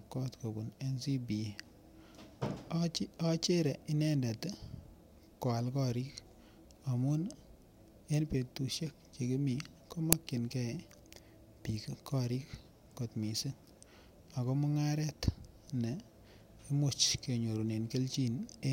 NCBA achere inendet koal korik amun en betusiek Che kimi komakyinge bik korik kot mising ago mungaret ne Imuch kenyorunen kelchin